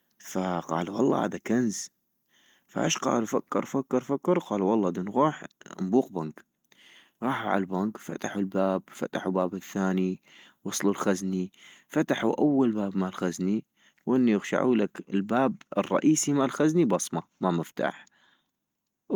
فقالو والله هذا كنز فاش قال ، فكر فكر فكر قال والله دنغوح نبوق بنك غاح عالبنك فتحو الباب فتحو باب الثاني وصلو الخزني، فتحو أول باب مال خزني وانو يغشعولك الباب الرئيسي مال خزني بصمة ما مفتاح ،